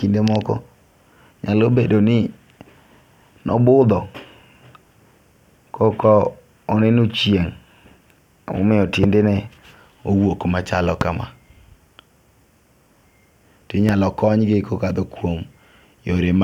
ekinde moko nyalo bedo ni nobudho ko ok oneno chieng' emomiyo tiendene owuok machalo kama. Tinyalo konygi kokadho kuom yore